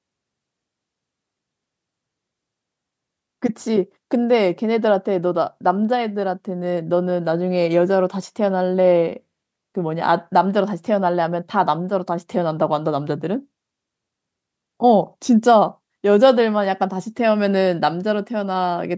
그치. 근데 걔네들한테 너 나, 남자애들한테는 너는 나중에 여자로 다시 태어날래 그 뭐냐 아, 남자로 다시 태어날래 하면 다 남자로 다시 태어난다고 한다 남자들은? 어 진짜 여자들만 약간 다시 태어면은 남자로 태어나겠다고